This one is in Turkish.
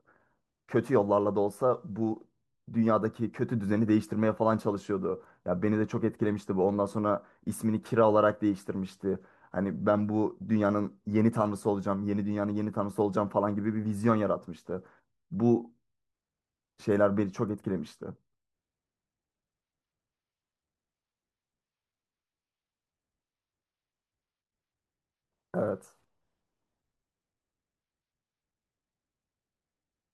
kötü yollarla da olsa bu dünyadaki kötü düzeni değiştirmeye falan çalışıyordu. Ya beni de çok etkilemişti bu. Ondan sonra ismini Kira olarak değiştirmişti. Hani ben bu dünyanın yeni tanrısı olacağım, yeni dünyanın yeni tanrısı olacağım falan gibi bir vizyon yaratmıştı. Bu şeyler beni çok etkilemişti. Evet.